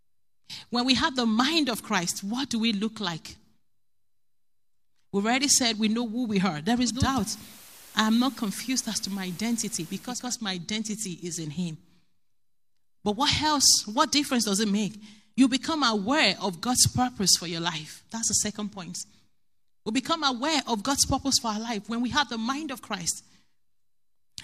When we have the mind of Christ, what do we look like? We already said we know who we are. There is no doubt. I'm not confused as to my identity because my identity is in Him. But what else, what difference does it make? You become aware of God's purpose for your life. That's the second point. We become aware of God's purpose for our life when we have the mind of Christ.